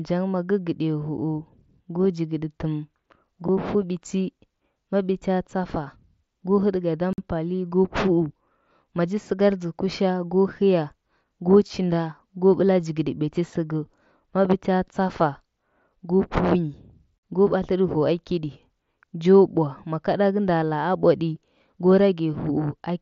nachang makɚ gɚɗiya huu go jigɚda tɚm go pu pala bit, ma bitya tsafa go hɚɗɚ gadampali ko maji sɚgardzɚ kusha go hɚya, go chinda go bɚla jigɚɗɚ biti sɚgɚu ma bitya tsafa go nyi ko batlɚɗɚ huua ɗɚ kiɗi, jo bwa ma kaɗaka nda laa a bwaɗi go rage huu a